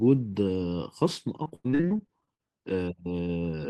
وجود آه، خصم اقوى منه آه، آه،